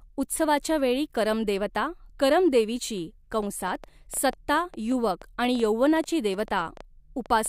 उत्सवाच्या वेळी करम देवता करमदेवीची कंसात सत्ता, युवक आणि यौवनाची देवता उपासना